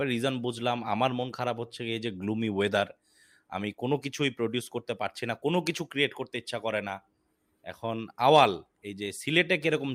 reason বুঝলাম আমার মন খারাপ হচ্ছে এই যে গ্লুমি ওয়েদার আমি কোনো কিছুই প্রডিউস করতে পারছি না কোনো কিছু ক্রিয়েট করতে ইচ্ছা করে না এখন আওয়াল এই যে সিলেটে কিরকম